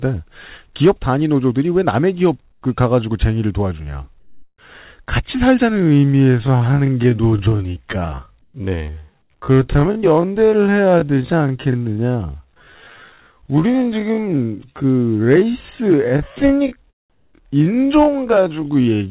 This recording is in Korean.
기업 단위 노조들이 왜 남의 기업 그 가가지고 쟁의를 도와주냐. 같이 살자는 의미에서 하는 게 노조니까. 네. 그렇다면 연대를 해야 되지 않겠느냐. 우리는 지금 그 레이스, 에스닉 인종 가지고 얘기를